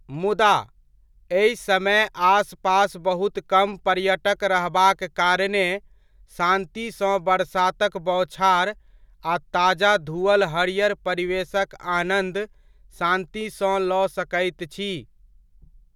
मुदा, एहि समय आसपास बहुत कम पर्यटक रहबाक कारणे शान्ति सँ बरसातक बौछार आ ताजा धुअल हरियर परिवेशक आनन्द शान्ति सँ लऽ सकैत छी।